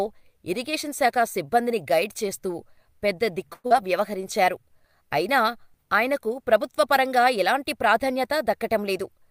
irrigation శాఖ సిబ్బందిని guide చేస్తూ పెద్ద దిక్కుగా వ్యవహరించారు అయినా ఆయనకు ప్రభుత్వపరంగా ఎలాంటి ప్రాధాన్యత దక్కటం లేదు